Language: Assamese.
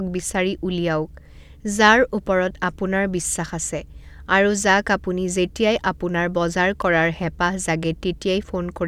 বিচাৰি উলিয়াওক যাৰ ওপৰত আপোনাৰ বিশ্বাস আছে, আৰু যাক আপুনি যেতিয়াই আপোনাৰ বজাৰ কৰাৰ হেঁপাহ জাগে তেতিয়াই ফোন